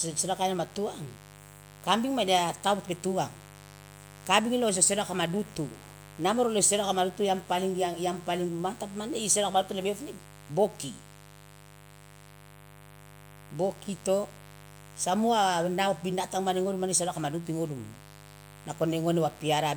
siodaka de ma tuang kambing me dia tau depe tuang kabingi lo jo siodaka ma dutu namoro lo isiodaka ma dutu yang paling mantap mane isiodaka madutu lebe iofi boki boki to samua binatang mane ngodumu isiodaka ma dutu ingodumu nako ne ngone wa piara